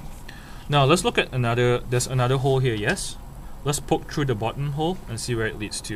Now let's look at another, there's another hole here, yes? Let's poke through the bottom hole and see where it leads to.